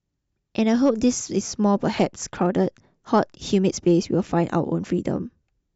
and I hope this is small perhaps crowded hot humid space we will find our freedom